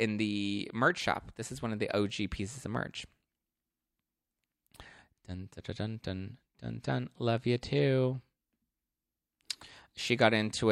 in the merch shop. This is one of the OG pieces of merch. Dun, dun, dun, dun, Dun dun. Love you too. She got into